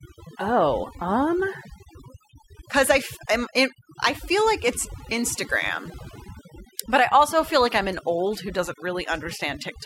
Oh, um because I f- I'm in, I feel like it's Instagram, but I also feel like I'm an old who doesn't really understand